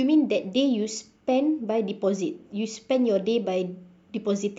mean that day you spend by deposit you spend your day by depositing